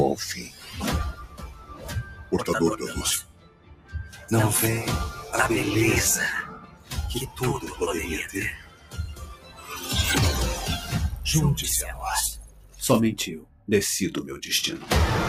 ao fim. Portador da luz. Não vê a beleza que tudo poderia ter. Junte-se a nós. Somente eu decido meu destino.